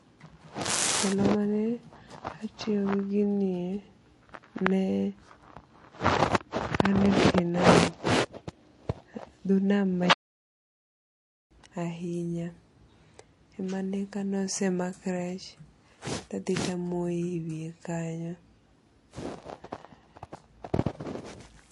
ndalo mane atiyo gi ginie ne ane tie nam dho nam ahinya e mane kane ose mak rech to adhi to amoye e wiye kanyo